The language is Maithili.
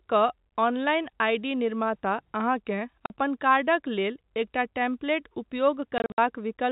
कऽ ऑनलाइन आई.डी. निर्माता अहाँकेँ अपन कार्डक लेल एकटा टेम्पलेटक उपयोग करबाक विकल्प